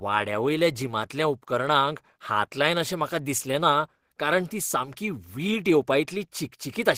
वाड्यावयल्या जिमांतल्या उपकरणांक हात लायन अशें म्हाका दिसलेंना कारण तीं सामकीं वीट येवपाइतलीं चिकचिकीत